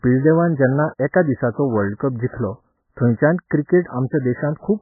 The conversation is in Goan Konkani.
कपिल देवान जेन्ना एका दिसाचो वर्ल्डकप जिखलो, थंयच्यान क्रिकेट आमच्या देशांत खूब